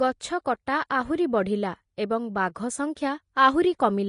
ଗଛକଟା ଆହୁରି ବଢ଼ିଲା, ଏବଂ ବାଘ ସଂଖ୍ୟା ଆହୁରି କମିଲା